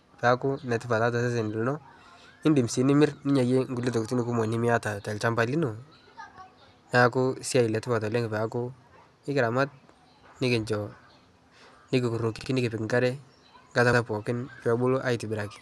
neaku netip tiatua sesen lino, nidim si nimir ninyayie kulie tokitin kumok nimiata te lchamba lino neaku esiai letipat oooleng neaku tenikiramat nicho nikikuroki nikicho enkare pee ebulu atibiraki.